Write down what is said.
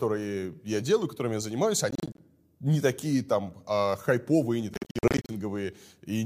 которые я делаю, которыми я занимаюсь, они не такие там э, хайповые, не такие рейтинговые и